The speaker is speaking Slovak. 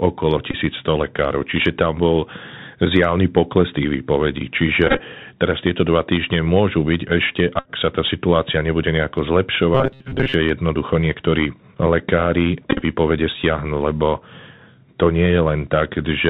okolo 1100 lekárov. Čiže tam bol zjavný pokles tých výpovedí. Čiže teraz tieto dva týždne môžu byť ešte, ak sa tá situácia nebude nejako zlepšovať, že jednoducho niektorí lekári tie výpovede stiahnu, lebo to nie je len tak, že